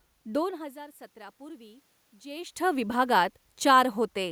दोन हजार सतरा पूर्वी ज्येष्ठ विभागात चार होते.